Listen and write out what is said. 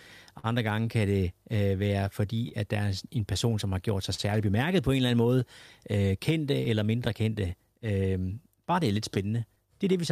andre gange kan det øh, være, fordi at der er en person, som har gjort sig særligt bemærket på en eller anden måde, øh, kendte eller mindre kendte. Øh, bare det er lidt spændende. Det er det, vi tager